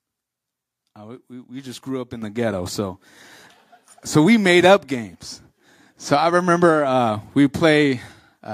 uh, we, we just grew up in the ghetto, so so we made up games. So I remember uh, we play